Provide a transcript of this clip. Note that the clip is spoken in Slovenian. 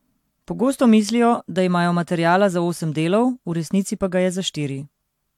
Pogosto mislijo, da imajo materiala za osem delov, v resnici pa ga je za štiri.